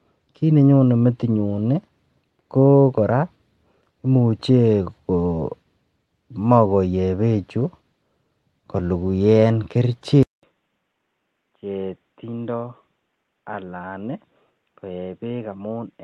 Kit nenyone metinyun nii ko Koraa imuche komoi koyee bechuu kolukuen kerichek chetindo alan nii koyee beek amun en